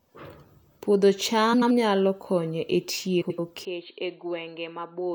Puodho cham nyalo konyo e tieko kech e gwenge maboyo